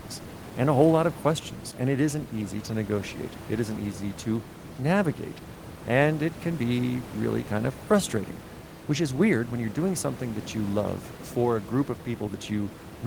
and a whole lot of questions, and it isn't easy to negotiate. It isn't easy to navigate, and it can be really kind of frustrating which is weird when you're doing something that you love for a group of people that you